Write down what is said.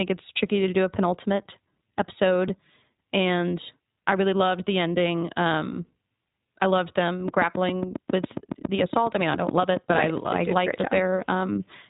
think it's tricky to do a penultimate episode, and I really loved the ending. Um, I loved them grappling with the assault. I mean, I don't love it, but right. I, I like that they're um,